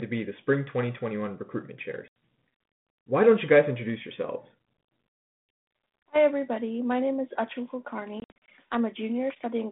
to be the spring 2021 recruitment chairs. Why don't you guys introduce yourselves? Hi, everybody. My name is Achal Kulkarni. I'm a junior studying